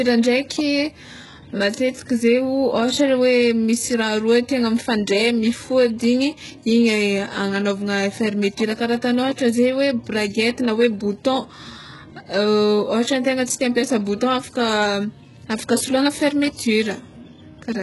ndraiky, matetiky zeo ôhatra le hoe misy raha roa tegna mifandray mifôdy igny igny agnanaovana fermeture kara ataonao ohatra zay hoe bragety na hoe bouton, ohatra antegna tsy te hampiasa bouton afaka soloina fermeture, kara